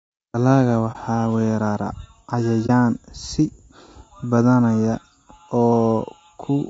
Dalagga waxaa weerara cayayaan sii badanaya oo ku